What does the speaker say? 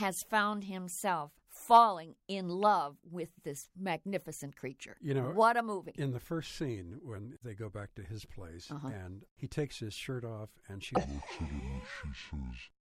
has found himself falling in love with this magnificent creature. You know, what a movie. In the first scene, when they go back to his place uh-huh. and he takes his shirt off and she looks at him and she says,